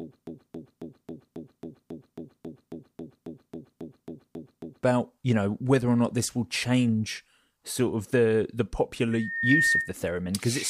about you know whether or not this will change sort of the the popular use of the theremin because it's